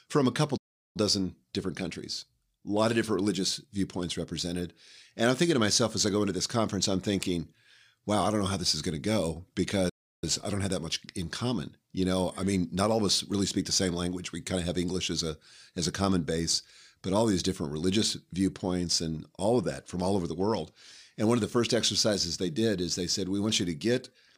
from a couple dozen different countries a lot of different religious viewpoints represented. And I'm thinking to myself as I go into this conference, I'm thinking, wow, I don't know how this is going to go because I don't have that much in common. You know, I mean, not all of us really speak the same language. We kind of have English as a as a common base, but all these different religious viewpoints and all of that from all over the world. And one of the first exercises they did is they said, "We want you to get